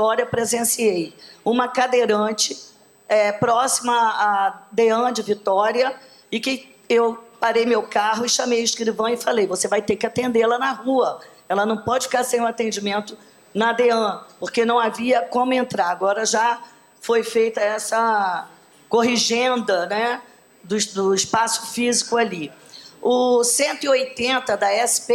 presenciei uma cadeirante é, próxima a Dean de Vitória e que eu parei meu carro e chamei o escrivão e falei: você vai ter que atendê-la na rua. Ela não pode ficar sem o atendimento na DEAN, porque não havia como entrar. Agora já foi feita essa corrigenda né, do, do espaço físico ali. O 180 da